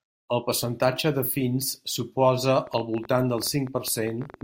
El percentatge de fins suposa al voltant del cinc per cent